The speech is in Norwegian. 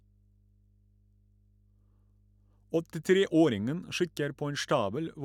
83-åringen kikker på en stabel